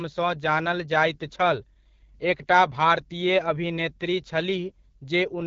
नामसँ जानल जाइत छल, एकटा भारतीय अभिनेत्री छलीह जे